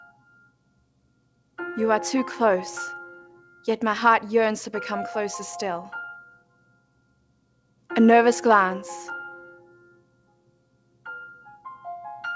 You are too close, yet my heart yearns to become closer still. A nervous glance.